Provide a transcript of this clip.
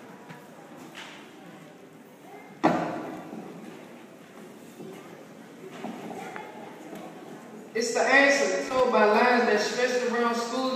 It's the answer told by lines that stretched around school